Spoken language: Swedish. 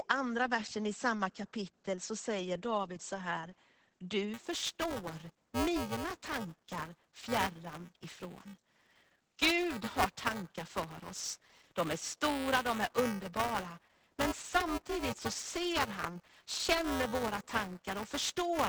andra versen i samma kapitel så säger David så här, du förstår mina tankar fjärran ifrån. Gud har tankar för oss. De är stora, de är underbara. Men samtidigt så ser han, känner våra tankar och förstår